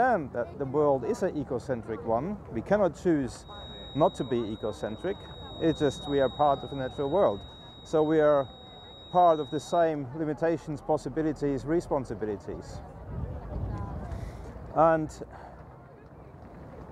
that the world is an ecocentric one. We cannot choose not to be ecocentric. It's just we are part of the natural world. So we are part of the same limitations, possibilities, responsibilities. And